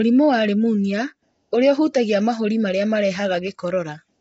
Mũrimũ wa rĩmũnia ũrĩa ũhutagia mahũri marĩa marehaga gĩkorora,